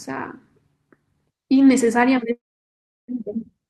sea, innecesariamente.